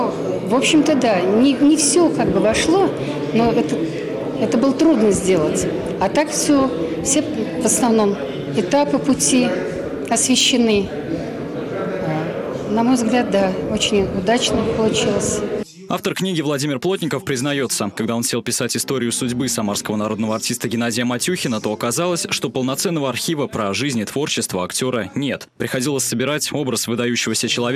в общем-то, да, не, не все как бы вошло, но это, это было трудно сделать. А так все, все в основном этапы пути освещены. А, на мой взгляд, да, очень удачно получилось. Автор книги Владимир Плотников признается, когда он сел писать историю судьбы самарского народного артиста Геннадия Матюхина, то оказалось, что полноценного архива про жизнь и творчество актера нет. Приходилось собирать образ выдающегося человека